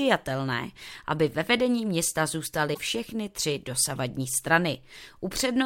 nepřijatelné, aby ve vedení města zůstaly všechny tři dosavadní strany. Upřednostňoval